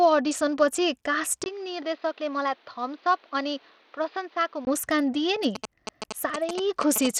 अडिसनपछि casting निर्देशकले मलाई thumbs up अनि प्रशंसाको मुस्कान दिए नि। साह्रै खुसी